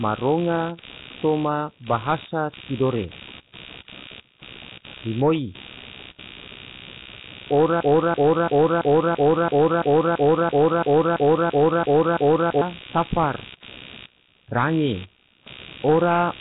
ma ronga toma bahasa tidore, rimoi ora ora safar, range ora